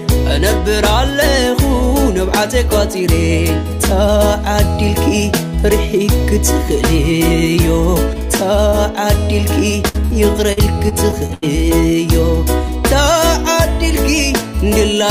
أنبر عليه نبعتك قاتيري تعدلكي ريحك تخليو تعدلكي يغريلك تخليو تعدلكي نلايك